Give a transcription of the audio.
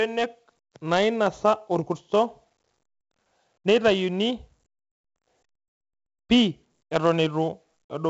benek naainisa orkurto neitayuni pi eton eitu